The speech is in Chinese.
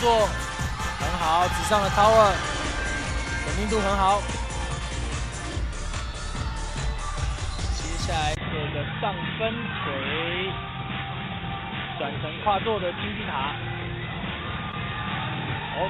作，很好，纸上了 e r 稳定度很好。接下来做一个上分腿，转成跨坐的金字塔，然后做一